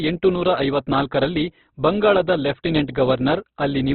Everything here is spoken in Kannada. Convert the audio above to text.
ಎಂಟುನೂರ ಐವತ್ನಾಲ್ಕರಲ್ಲಿ, ಬಂಗಾಳದ ಲೆಫ್ಟಿನೆಂಟ್ ಗವರ್ನರ್, ಅಲ್ಲಿ